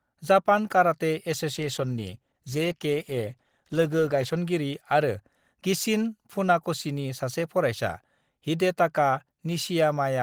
Japan karate एस'सिएशननि (JKA) logo गायसनगिरि आरो गिचिन फुनाक'शीनि सासे फरायसा, हिडेटाका निशियामाया